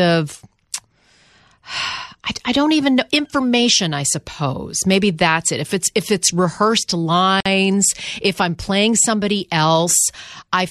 of I, I, don't even know information i suppose maybe that's it if it's if it's rehearsed lines if i'm playing somebody else i